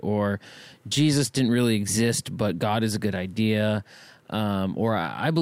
or Jesus didn't really exist but God is a good idea, um, or I